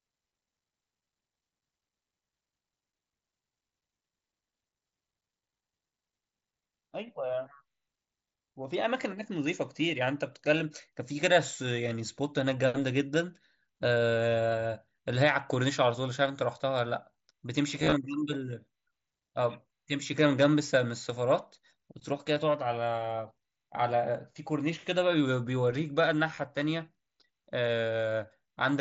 ايوه يعني وفي اماكن هناك نظيفه كتير يعني انت بتتكلم كان في كده س- يعني سبوت هناك جامده جدا آه... اللي هي على الكورنيش على طول مش عارف انت رحتها ولا لا بتمشي كده من جنب اه تمشي كده من جنب الس- من السفارات وتروح كده تقعد على على في كورنيش كده بقى بي- بيوريك بقى الناحية التانية آه عند